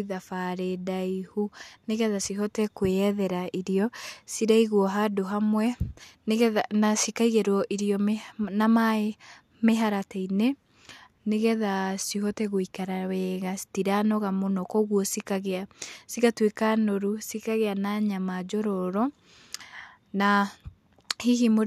thabarĩ ndaihu, nĩgetha cihote kwĩyethera irio. Ciraigwo handũ hamwe, na cikaĩgĩrwo irio na maaĩ mĩharatĩ-inĩ, nĩgetha cihote gũikara wega. Citiranoga mũno koguo cigautĩka noru, cikagia na nyama njororo, na hihi